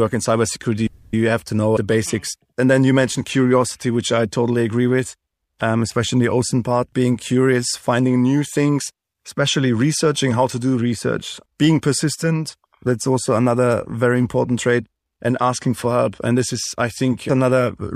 work in cybersecurity, you have to know the mm-hmm. basics. And then you mentioned curiosity, which I totally agree with, um, especially the OSINT part, being curious, finding new things, especially researching how to do research, being persistent. That's also another very important trait and asking for help. And this is, I think, another